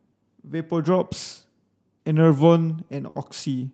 Vapodrops Enervon and Oxy